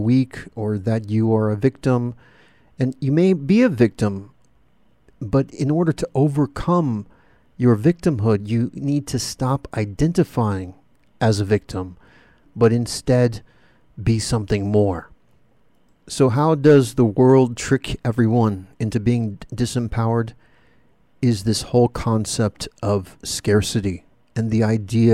weak or that you are a victim, and you may be a victim, but in order to overcome your victimhood, you need to stop identifying as a victim, but instead be something more. So, how does the world trick everyone into being disempowered? Is this whole concept of scarcity and the idea